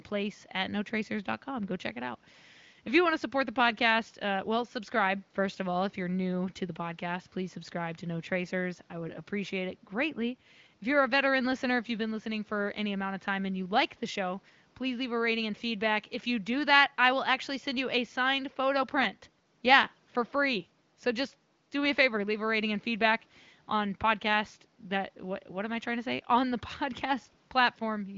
place at notracers.com. Go check it out. If you want to support the podcast, uh, well, subscribe, first of all. If you're new to the podcast, please subscribe to No Tracers. I would appreciate it greatly. If you're a veteran listener, if you've been listening for any amount of time and you like the show, please leave a rating and feedback. If you do that, I will actually send you a signed photo print. Yeah, for free. So just do me a favor, leave a rating and feedback on podcast that what what am I trying to say? On the podcast platform you